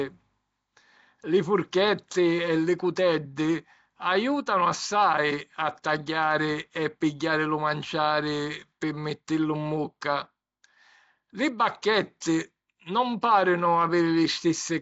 Li furchetti e li cuteddi aiutanu assai a tagghiari e pigghiari lu manciari pi mittillu 'n vucca. Li bacchetti non pàrinu aviri li stissi